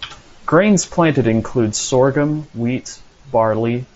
Grains planted include sorghum, wheat, barley,